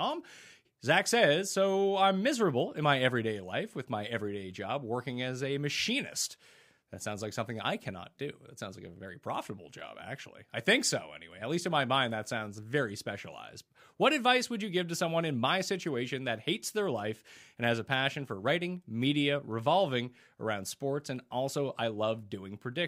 Zach says, So I'm miserable in my everyday life with my everyday job working as a machinist. That sounds like something I cannot do. That sounds like a very profitable job, actually. I think so, anyway. At least in my mind, that sounds very specialized. What advice would you give to someone in my situation that hates their life and has a passion for writing, media, revolving around sports, and also I love doing predictions?